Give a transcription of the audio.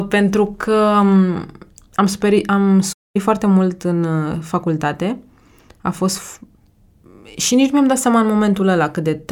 pentru că um, am, speri, am suferit foarte mult în uh, facultate. A fost... Și nici mi-am dat seama în momentul ăla cât de